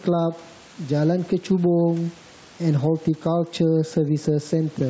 Club Jalan Kechubong and Horticulture Services Centre